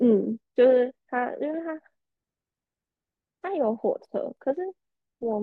嗯，就是它，因为它它有火车，可是我